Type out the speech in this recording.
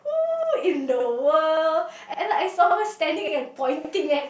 who in the world and like I saw her standing and pointing at